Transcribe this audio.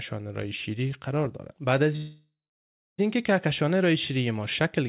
کهکشان رای شیری قرار دارد بعد از اینکه کهکشان رای شیری ما شکل